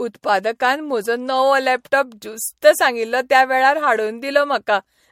उत्पादकान म्हजो नवो लॅपटॉप ज्युस्त सांगिल्लो त्या वेळार हाडून दिलो म्हाका,